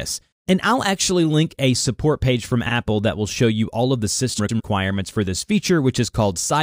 this. And I'll actually link a support page from Apple that will show you all of the system requirements for this feature, which is called